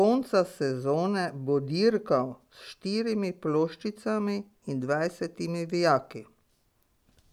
konca sezone bo dirkal s štirimi ploščicami in dvajsetimi vijaki.